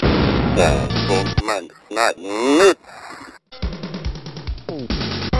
That's not, not me.